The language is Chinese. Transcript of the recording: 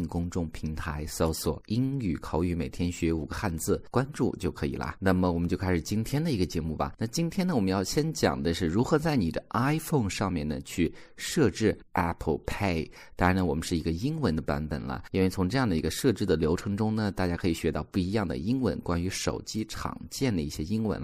公众平台搜索“英语口语每天学五个汉字”，关注就可以了。那么我们就开始今天的一个节目吧。那今天呢，我们要先讲的是如何在你的 iPhone 上面呢去设置 Apple Pay。当然呢，我们是一个英文的版本了，因为从这样的一个设置的流程中呢，大家可以学到不一样的英文，关于手机常见的一些英文